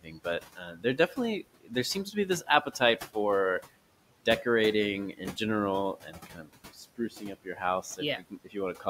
thing. But uh, there definitely there seems to be this appetite for decorating in general and kind of sprucing up your house, if, yeah. you, if you want to call